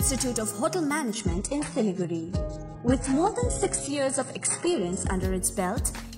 institute of hotel management in Siliguri. With more than six years of experience under its belt,